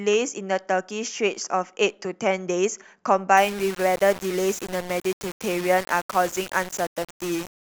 delays in the Turkish straits of eight to ten days combined with weather delays in the Mediterranean are causing uncertainty